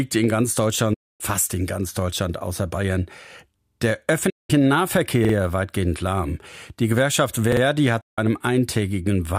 liegt in ganz Deutschland, fast in ganz Deutschland außer Bayern, der öffentliche Nahverkehr weitgehend lahm. Die Gewerkschaft Verdi hat einem eintägigen